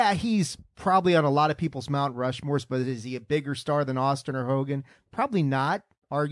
yeah, he's probably on a lot of people's Mount Rushmores, but is he a bigger star than Austin or Hogan? Probably not.